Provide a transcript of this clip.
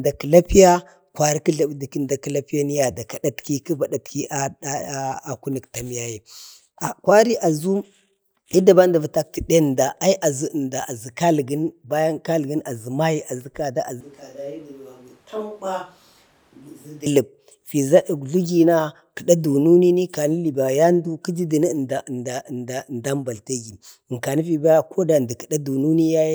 kəlapiya kwari kə jləbə də kənda kəlapiya ni yada kadatki, kəba adatki a kunu tam yaye. kwari aʒu tina vandu a tutkəde əmda da aʒu kalgən bayan kalgən aʒu mai aʒu kada aʒu kada yadda be baby tamba ʒə dələp. iʒa ugjligina, kəda dunini kəla ba yadu əmda am baltegi kwari fiba koda kəda dununi yaye.